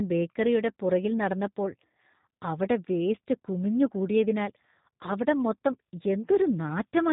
ബേക്കറിയുടെ പുറകിൽ നടന്നപ്പോൾ അവിടെ വേസ്റ്റ് കുമിഞ്ഞുകൂടിയതിനാൽ അവിടം മൊത്തം എന്തൊരു നാറ്റമായിരുന്നു.